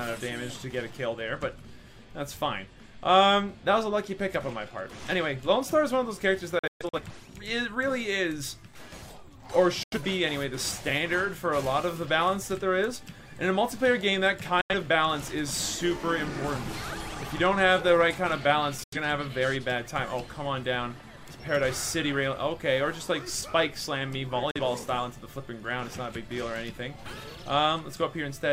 amount of damage to get a kill there, but that's fine. Um, that was a lucky pickup on my part. Anyway, Lone Star is one of those characters that I feel like it really is, or should be anyway, the standard for a lot of the balance that there is. In a multiplayer game, that kind of balance is super important. If you don't have the right kind of balance, going to have a very bad time. Oh, come on down. Paradise City rail. Okay, or just like spike slam me volleyball style into the flipping ground. It's not a big deal or anything. Um, let's go up here instead.